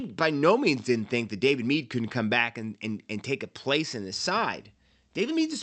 by no means didn't think that David Mead couldn't come back and and, and take a place in the side. David Mead's a